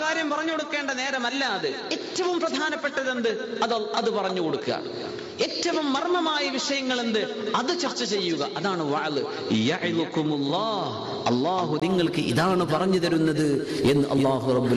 കാര്യം പറഞ്ഞു കൊടുക്കേണ്ട നേരമല്ല അത് ഏറ്റവും പ്രധാനപ്പെട്ടത് എന്ത് അത് അത് പറഞ്ഞു കൊടുക്കുക ഏറ്റവും മർമ്മമായ വിഷയങ്ങൾ എന്ത് അത് ചർച്ച ചെയ്യുക അതാണ് വാള് അള്ളാഹു നിങ്ങൾക്ക് ഇതാണ് പറഞ്ഞു തരുന്നത് എന്ന് അള്ളാഹു റബ്ബുൽ